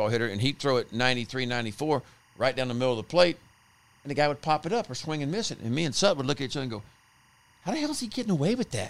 hitter, and he'd throw it 93, 94 right down the middle of the plate, and the guy would pop it up or swing and miss it, and me and Sut would look at each other and go how the hell is he getting away with that?